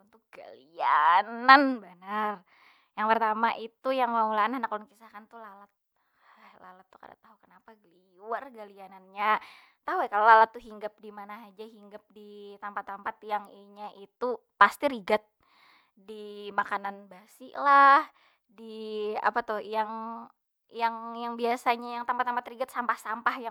ulun tu gelianan banar. Yang pertama itu, yang ulun handak kisahkan itu lalat. Lalaut tu kada tahu kenapa liwar galianannya. Tahu ai kalo lalat tu hinggap dimana haja, hinggap di tampat- tampat yang inya itu pasti rigat. Di makanan basi lah, di apa tuh yang- yang- yang biasanya yang tempat- tempat rigat, sampah- sampah yang